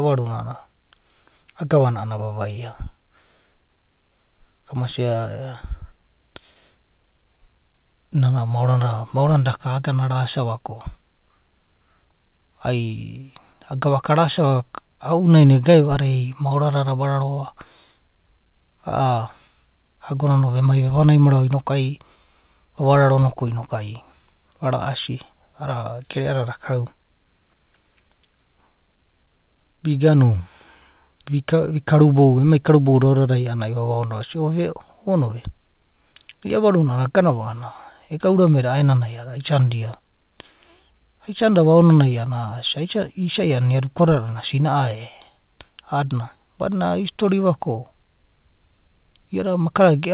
iavaru na a’anana a’a gava na ava vaia va, vasia nana maora na daka iagana arasiava, ai gava ka ara sia va. ao’unai egore va a’anana moara dada ava rarodava, a’a ago na no vermai vevanai marau inoku ai vavararo noku ai vara asi gere adad ava kau. Vi ganu, vi karu bou. emai karubou da ao dadai a’ananai ai vavao nida vasia, ai veo, uonove, agana ega urame da a’ananai a’adada aisanida be. Aisanida va aonai a’aenanai a’adada aisanida be. Aisanida va aonanai a’anana isai iada uko dada sina’a e’aena, badinana e story va a’anana iada maka dada geao